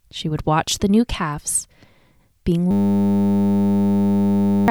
She would watch the new calves, being